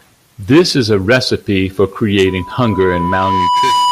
This is a recipe for creating hunger and malnutrition,